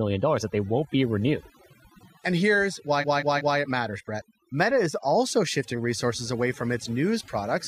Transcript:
million that they won't be renewed. And here's why it matters, Brett. Meta is also shifting resources away from its news products